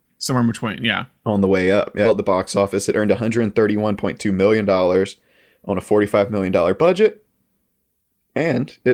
somewhere in between, yeah. On the way up, yeah. at the box office. It earned 131.2 million dollars on a $45 million budget. And it